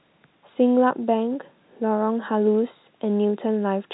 Siglap Bank Lorong Halus and Newton Life